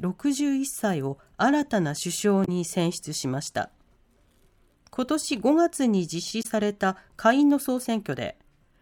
61歳を新たな首相に選出しました。今年5月に実施された下院の総選挙で、